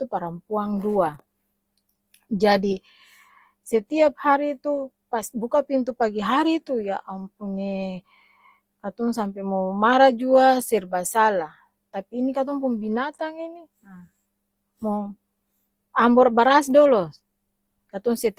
parampuang dua, jadi setiap hari tu pas buka pintu pagi hari tu ya ampun'ee katong sampe mo mara jua serba salah, tapi ini katong pung binatang ini ha, mo ambor baras dolo, katong setiap